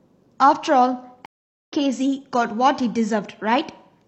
after all Casey got what he deserved right